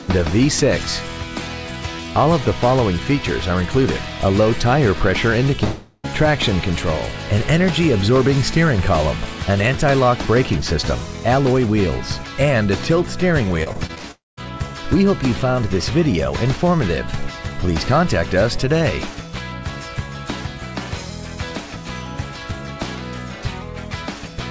the V6. All of the following features are included. A low tire pressure indicator, traction control, an energy absorbing steering column, an anti-lock braking system, alloy wheels, and a tilt steering wheel. We hope you found this video informative. Please contact us today.